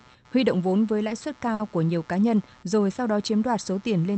huy động vốn với lãi suất cao của nhiều cá nhân rồi sau đó chiếm đoạt số tiền lên